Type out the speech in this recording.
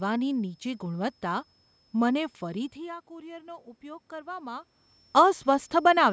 સેવાની નીચી ગુણવત્તા મને ફરીથી આ કુરિયરનો ઉપયોગ કરવામાં અસ્વસ્થ બનાવે